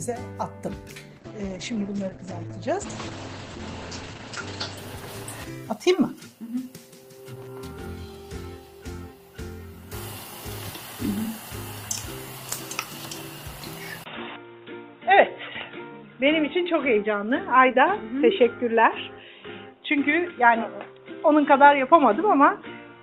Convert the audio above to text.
e attım. Ee, şimdi bunları kızartacağız. Atayım mı? Evet. Benim için çok heyecanlı. Ayda teşekkürler. Çünkü yani onun kadar yapamadım ama bu sayede